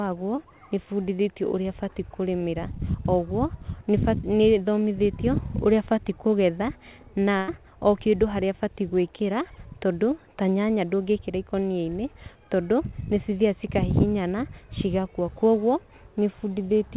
waguo, nĩbundithĩtio ũrĩa batiĩ kũrĩmĩra. Oguo nĩthomithĩtio ũrĩa batiĩ kũgetha, na o kĩndũ harĩa batiĩ gwĩkĩra, tondũ ta nyanya ndũngĩkĩra ikũnia-inĩ, tondũ nĩ cithiaga cikahihinyana cigakua. Kwoguo nĩ bundithĩtio